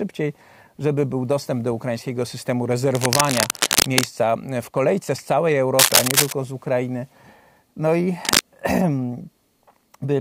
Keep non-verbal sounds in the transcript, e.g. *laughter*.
szybciej, żeby był dostęp do ukraińskiego systemu rezerwowania miejsca e, w kolejce z całej Europy, a nie tylko z Ukrainy. No i *clears throat* by